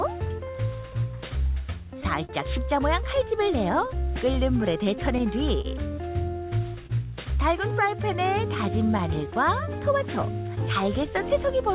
살짝 십자 모양 칼집을 내어 끓는 물에 데쳐낸 뒤 달군 프라이팬에 다진 마늘과 토마토, 잘게 썬 새송이